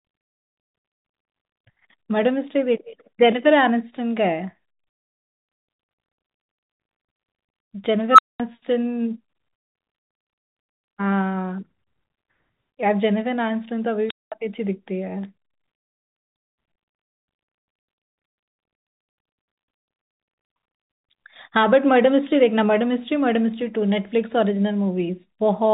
murder mystery देखा Jennifer Aniston का है जेनिफर एनिस्टन यार जेनिफर आनिस्टन तो अभी काफी अच्छी दिखती है हाँ बट मर्डर मिस्ट्री देखना murder mystery murder mystery two Netflix original movies